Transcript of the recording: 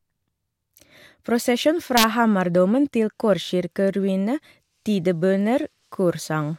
Prosesjon fra Hamardomen til korskirkeruinen, tidebønner, korsang.